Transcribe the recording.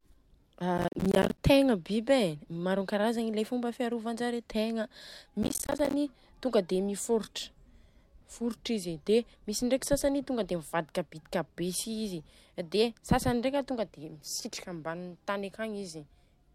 Aa miaro tegna biby e. Maro ankarazagna le fomba fiarovanjaren-tegna. Misy sasany i tonga dia miforotra, miforotra izy. Dia misy ndreka sasany tonga dia mivadika bitika be si izy. Dia sasany ndreka tonga dia misitrika ambany tany akagny.